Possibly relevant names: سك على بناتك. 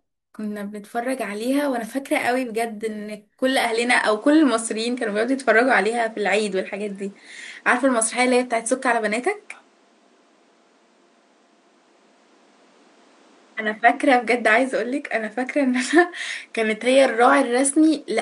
كنا بنتفرج عليها وانا فاكره قوي بجد ان كل اهلنا او كل المصريين كانوا بيقعدوا يتفرجوا عليها في العيد والحاجات دي عارفه المسرحيه اللي هي بتاعت سك على بناتك انا فاكره بجد عايزه اقول لك انا فاكره ان انا كانت هي الراعي الرسمي